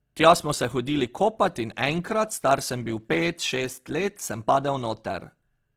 Tja smo se hodili kopat in enkrat, star sem bil pet, šest let, sem padel noter.